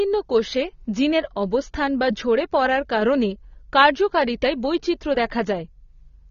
কোষে জিনের অবস্থান বা ঝরে পড়ার কারণে কার্যকারিতায় বৈচিত্র্য দেখা যায়।